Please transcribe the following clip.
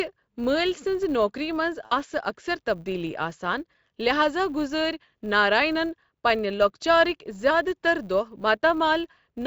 مٲلۍ سٕنزِ نوکری منٛز آسہٕ اکثر تبدیلی آسان ،لحاذا گُزٲرۍ ناراینن پننہِ لوٚکچارٕکۍ زیادٕتر دوہ ماتامال